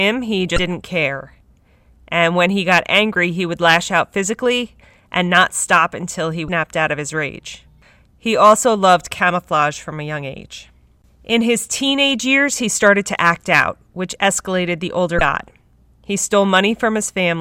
him, he just didn't care. And when he got angry, he would lash out physically and not stop until he snapped out of his rage. He also loved camouflage from a young age. In his teenage years, he started to act out, which escalated the older got. He stole money from his family.